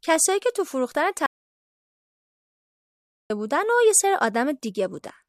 کسایی که تو فروختن بودن و یه سر آدم دیگه بودن.